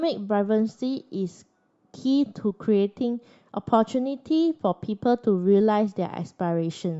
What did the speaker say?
vibrancy is key to creating opportunity for people to realise their aspirations